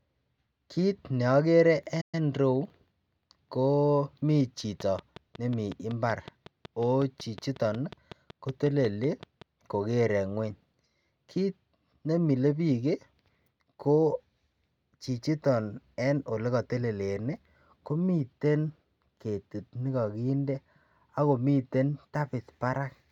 kiit neogere en ireuu koo mii chito nemii imbaar ooh chichiton iih koteleli kogere nweny, kiit nemile biik ko chichiton en yegotelelen iih komiten ketit negogindee ak komiten tabiit baraak